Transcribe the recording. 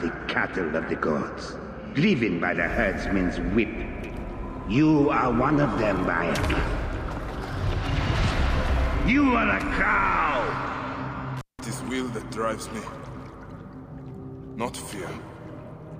the cattle of the gods, driven by the herdsman's whip you are one of them, Bayek. You are a cow! It is will that drives me, not fear.